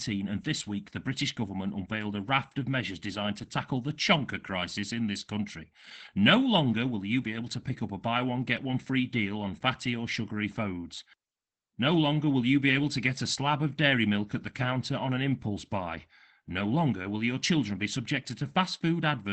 19, and this week the British government unveiled a raft of measures designed to tackle the chonker crisis in this country. No longer will you be able to pick up a buy one, get one free deal on fatty or sugary foods. No longer will you be able to get a slab of dairy milk at the counter on an impulse buy. No longer will your children be subjected to fast food adverts